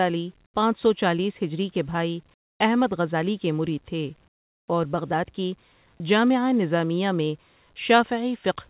پانچ سو چالیس ہجری کے بھائی احمد غزالی کے مرید تھے اور بغداد کی جامعہ نظامیہ میں شافعی فقہ